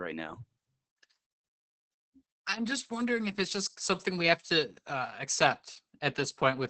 right now. I'm just wondering if it's just something we have to uh, accept at this point with